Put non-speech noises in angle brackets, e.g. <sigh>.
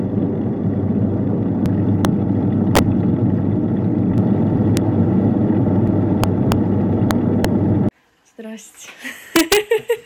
Здрасте. <laughs>